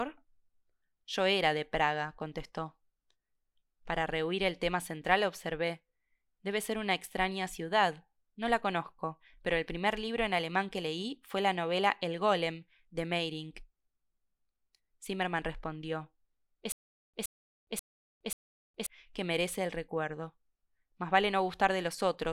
Yo era de Praga, contestó. Para rehuir el tema central observé, debe ser una extraña ciudad. No la conozco, pero el primer libro en alemán que leí fue la novela El Golem, de Meyring. Zimmerman respondió, es que merece el recuerdo. Más vale no gustar de los otros,